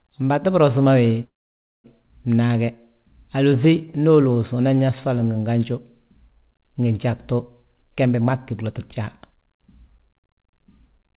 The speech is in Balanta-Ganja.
mbatu biros ma wi bnaage. Alúŧi ndu uluus unan yaa fsoli ngi ganju, ngi gjagbu, gembe gmaa gí gloti gjaa.